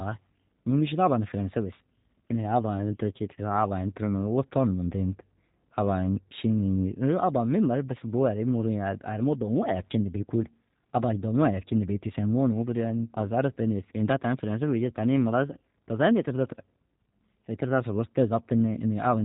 aa nuŋu mîšil abba firanse bes. Ini abbaa ini tira cii tigisoo abbaa ini tira nuŋu wutoo na mundi abbaa ini ši ni înni abbaa mire mura ru bes bu arii muurugi ari ariimuu dowimuu ayapcine bêyi kôoli. Abbai dowumuu ayapcine bêyi tigisiŋa mi- u nuŋu tani firanse fi jidirtu tanii mura ru dazaga fi tirde tira. Fitirdaa soboos te zaptin ni ini abba